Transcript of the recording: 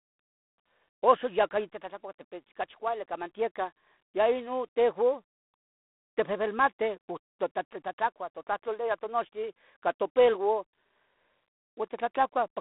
uxan cai yatitlahtlacuah ica mantieca, ya inon tehuan ticuihuilmatih, totlahtlaliah tonochtin iuan topeluan uon titlahtlacuah